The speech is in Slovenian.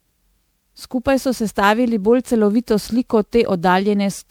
Skupaj so sestavili bolj celovito sliko te oddaljene